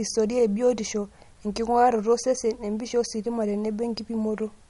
historia e biotisho, enking'uraroto osesen, empisha ositima tenebo enkipimoto.